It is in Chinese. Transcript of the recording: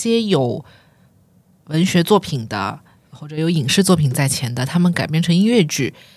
些有文学作品的。或者有影视作品在前的，他们改编成音乐剧